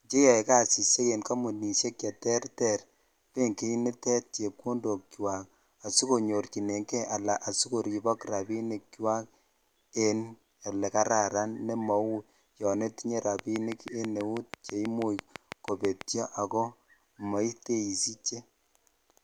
cheyoe kasisiek en Kampunisiek cheterter benkit nitet chepkondokywak asikonyorchinenge anan asikoribok rapinikywak en olekararan nemau yon itinye rapinik en eut chemuch kobetyo ago moiteisiche.